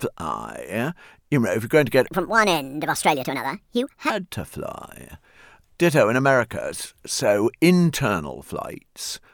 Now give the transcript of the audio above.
fly, you know, if you're going to get from one end of Australia to another, you had to fly. Ditto in America. So internal flights